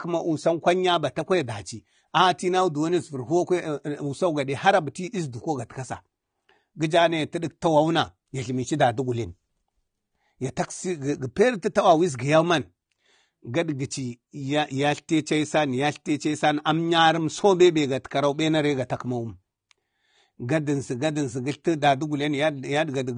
usan kwan yaye buta kwaya dachi ə'a təmau duwon əsvar kwaya usau gade harabəti i usdu ko katkasa. Gəja a ya təɗak tawauna yajləmichi dədəgulen. Ya taksa ya pertu tawan isgaga yuman gaɗgəhci yatlteci aisan, yatltechi aisan amnyarinso bembe gatkərawu bena katkarawum, gadənsi gadənsi, gətltu dədəngulewna, yadgadu